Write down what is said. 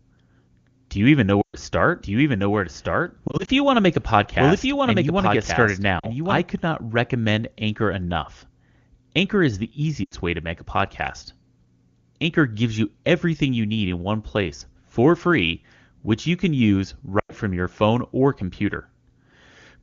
Do you even know start? Well, if you want to make a podcast and you want to get started now, I could not recommend Anchor enough. Anchor is the easiest way to make a podcast. Anchor gives you everything you need in one place for free, which you can use right from your phone or computer.